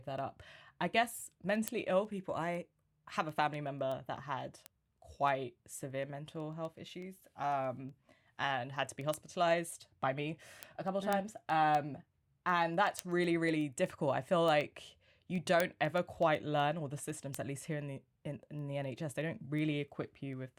that up. I guess mentally ill people, I have a family member that had quite severe mental health issues um, and had to be hospitalized by me a couple of mm. times. Um, and that's really, really difficult. I feel like you don't ever quite learn, or the systems, at least here in the in, in the NHS, they don't really equip you with the